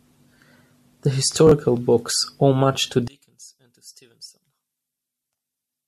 The historical books owe much to Dickens and to Stevenson.